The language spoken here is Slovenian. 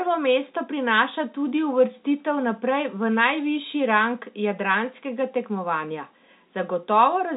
mesto prinaša tudi uvrstitev naprej v najvišji rang jadranskega tekmovanja: "Zagotovo